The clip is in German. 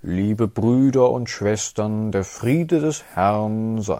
Liebe Brüder und Schwestern, der Friede des Herrn sei